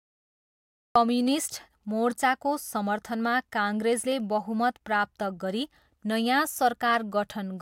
communist मोर्चाको समर्थनमा काङ्ग्रेसले बहुमत प्राप्त गरी नयाँ सरकार गठन